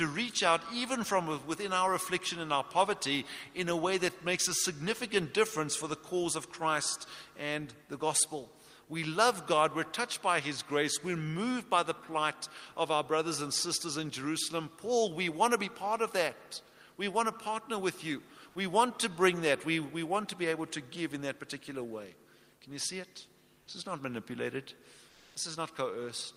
reach out even from within our affliction and our poverty in a way that makes a significant difference for the cause of Christ and the gospel. We love God. We're touched by His grace. We're moved by the plight of our brothers and sisters in Jerusalem. Paul, we want to be part of that. We want to partner with you. We want to bring that. We, we want to be able to give in that particular way. Can you see it? This is not manipulated, this is not coerced.